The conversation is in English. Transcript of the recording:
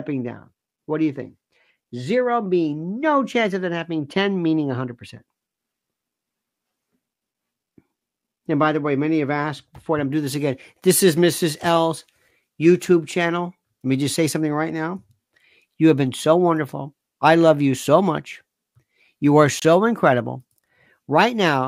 down. What do you think? zero being no chance of that happening, 10 meaning 100%. And by the way, many have asked before i do this again. This is Mrs. L's YouTube channel. Let me just say something right now. You have been so wonderful. I love you so much. You are so incredible. Right now,